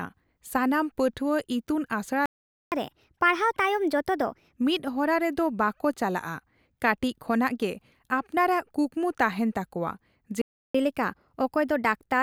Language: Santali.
ᱥᱟᱱᱟᱢ ᱯᱟᱹᱴᱷᱣᱟᱹ ᱤᱛᱩᱱ ᱟᱥᱲᱟ ᱨᱮ ᱯᱟᱲᱦᱟᱣ ᱛᱟᱭᱚᱢ ᱡᱚᱛᱚ ᱫᱚ ᱢᱤᱫ ᱦᱚᱨᱟ ᱨᱮᱫᱚ ᱵᱟᱠᱚ ᱪᱟᱞᱟᱜᱼᱟ, ᱠᱟᱹᱴᱤᱡ ᱠᱷᱚᱱᱟᱝ ᱜᱮ ᱟᱯᱱᱟᱨᱟᱜ ᱠᱩᱠᱢᱩ ᱛᱟᱦᱮᱱ ᱛᱟᱠᱚᱣᱟ ᱾ ᱡᱮᱞᱮᱠᱟ ᱚᱠᱚᱭ ᱫᱚ ᱰᱟᱠᱛᱟᱨ,